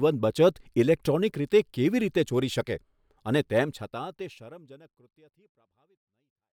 જીવન બચત ઈલેક્ટ્રોનિક રીતે કેવી રીતે ચોરી શકે અને તેમ છતાં તે શરમજનક કૃત્યથી પ્રભાવિત નહીં થાય.